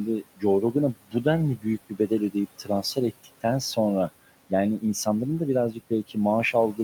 şimdi Joe Rogan'a bu denli büyük bir bedel ödeyip transfer ettikten sonra yani insanların da birazcık belki maaş